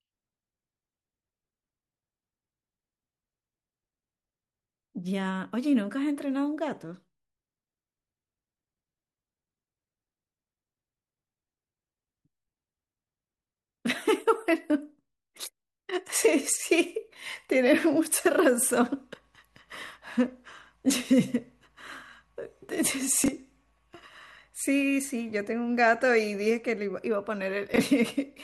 Ya, oye, ¿y nunca has entrenado un gato? Sí, sí, tienes mucha razón. Sí, sí, sí, sí. yo tengo un gato y dije que le iba, iba a poner el, el-